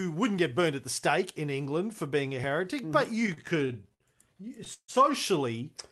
wouldn't get burned at the stake in England for being a heretic, mm. but you could socially